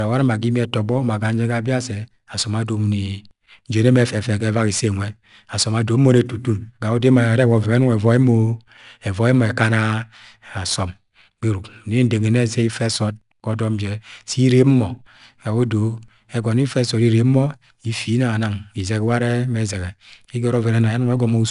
warẹ ma ga imi ẹtọybo, ma ga biase, asọm adomo ni ien emo efefe gangẹ ga euak ise nwẹ asom adomo moni etutun ga ge odo emoayenẹ are wa ọvẹn yẹ enong evọi emoi evọi mo ekana asọm Gberuk nni nde ngi nni nne sẹ ifẹ sọọd ga odọm jẹ, sẹ irem mo ga ye odo ẹgọnọ yẹ ife sood irem mo ifinang anang izẹk ware ẹmẹ ezẹsẹ igare ọven ena yẹ enong egọmọ